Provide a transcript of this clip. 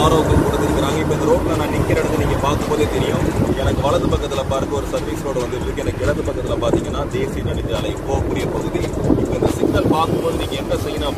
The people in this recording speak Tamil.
ஆரோக்கியம் கொடுத்துருக்குறாங்க இப்போ இந்த ரோட்டில் நான் நிற்கிற இடத்துல நீங்கள் பார்க்கும்போதே தெரியும் எனக்கு வலது பக்கத்தில் பார்க்க ஒரு சர்வீஸ் ரோடு வந்துட்டு இருக்கு எனக்கு இடது பக்கத்தில் பார்த்தீங்கன்னா தேசிய நெடுஞ்சாலை போகக்கூடிய பகுதி இப்போ நீங்கள் பார்க்கும்போது நீங்கள் என்ன செய்யணும்